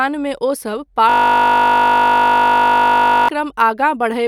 ओसभ पार्श्व घटनाक्रम आगाँ